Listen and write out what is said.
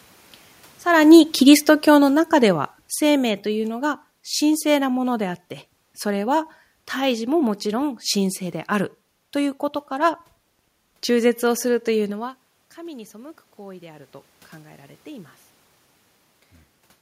さらにキリスト教の中では生命というのが神聖なものであって、それは胎児ももちろん神聖であるということから、中絶をするというのは神に背く行為であると考えられています。